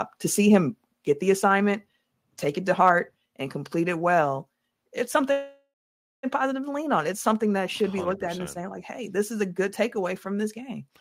To see him get the assignment, take it to heart, and complete it well it's something positive to lean on. It's something that should be looked 100%. at and saying like, "Hey, this is a good takeaway from this game."